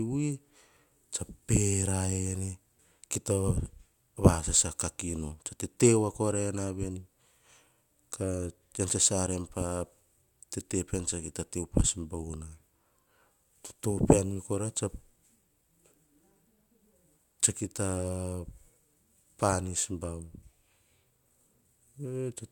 vui, tsa pe raene, kita vasasa kak ino. Tsa tete voa karaene veni, ka kean tsa sara em pa toto pean tsa kita te upas bouna. Toto pean koro tsa kita panis bau "voe" tsa